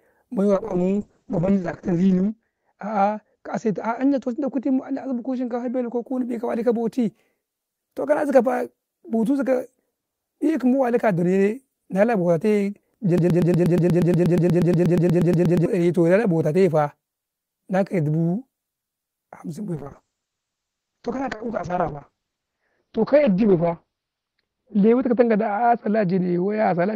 mai wa ma amuu, ma mendi zaka tau zinim, a'ah ka asai tu, tunda kuti, mu an ne buhu shinkafa belu ko kunu bi ka wa lukau ka bauti, toh ka assikka faa bautu su ka yee, ifa ma walika a dar yee, na la buwa tai, jana dari toh nala bauta te na kaye dubu hamsim fa, toh kana ka yuka a sara fa, toh ka yardi bay fa, lewu tu kau da